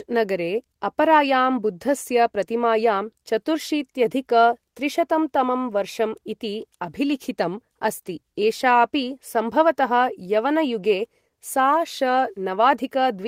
नगरे अपरायां बुद्धस्य प्रतिमायां, चतुर्शीत्यधिक त्रिशतं तमं वर्षम् इति अभिलिखितम् अस्ति, एषा अपि सम्भवतः यवन युगे, सा.श.नवाधिक